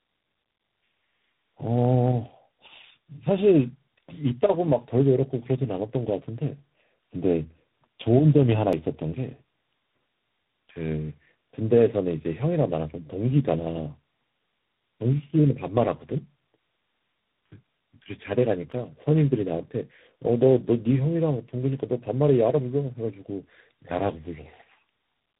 어 사실 있다고 막 덜 외롭고 그러진 않았던 것 같은데 근데 좋은 점이 하나 있었던 게 그 군대에서는 이제 형이랑 나랑 그럼 동기잖아. 동기끼리는 반말하거든. 그래서 자대 가니까 선임들이 나한테 어 너 너 네 형이랑 동기니까 너 반말에 야라 불러 해가지고 야라고 불렀었어.